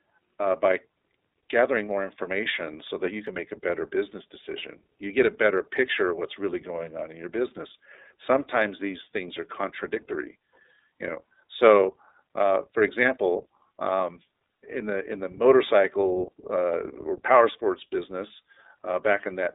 uh, by gathering more information so that you can make a better business decision. You get a better picture of what's really going on in your business. Sometimes these things are contradictory, you know. So, uh, for example, um, in the in the motorcycle uh, or power sports business uh, back in that